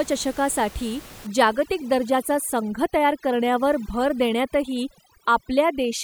विश्वचषकासाठी जागतिक दर्जाचा संघ तयार करण्यावर भर देण्यातही आपल्या देशात